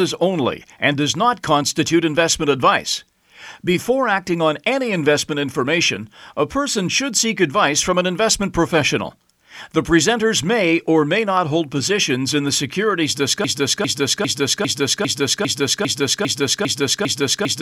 only and does not constitute investment advice. Before acting on any investment information, a person should seek advice from an investment professional. The presenters may or may not hold positions in the securities discussed sustained